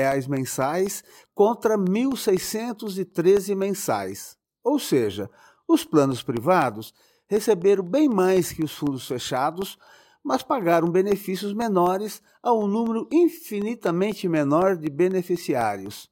reais mensais contra R$ 1.613 mensais. Ou seja, os planos privados receberam bem mais que os fundos fechados, mas pagaram benefícios menores a um número infinitamente menor de beneficiários.